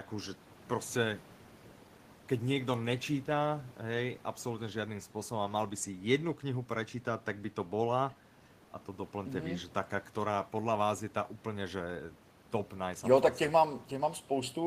že prostě keď někdo nečítá, hej, absolutně žiadnym spôsobom a mal by si jednu knihu prečítať, tak by to bola a to doplňte mm. vy, mhm. že taká, která podle vás je ta úplně, že top nice. Jo, tak těch mám, těch mám spoustu.